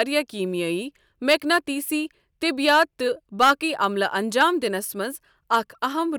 واریاہ کیٖمیٲیی ، میقناتیٖسی ، طِبیات تہٕ باقی عَملہ اَنجام دِنَس مَنٛز اَکھ اَہَم